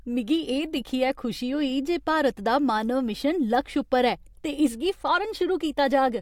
मिगी एह् दिक्खियै खुशी होई जे भारत दा मानव मिशन लक्ष उप्पर ऐ ते इसगी फौरन शुरू कीता जाह्ग।